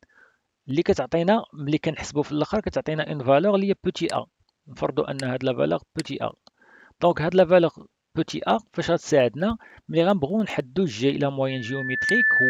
اللي كتعطينا ملي كنحسبوا في الاخر كتعطينا ان فالور اللي هي بوتي ا نفرضوا ان هاد لا فالور بوتي ا دونك هاد لا فالور بوتي ا فاش غتساعدنا ملي غنبغيو نحدو جي لا موين جيومتريك